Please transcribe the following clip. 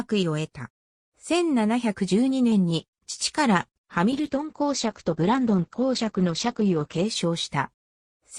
学位を得た。1712年に後からハミルトン公爵とブランドン公爵の爵位を継承した。